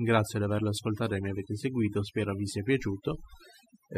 ringrazio di averlo ascoltato e mi avete seguito, spero vi sia piaciuto.